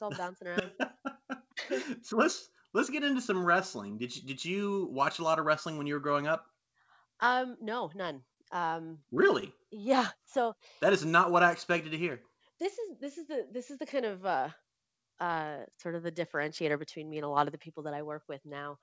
all bouncing around. so let's Let's get into some wrestling. Did you did you watch a lot of wrestling when you were growing up? Um, no, none. Um, really? Yeah. So that is not what I expected to hear. This is this is the this is the kind of uh, uh, sort of the differentiator between me and a lot of the people that I work with now.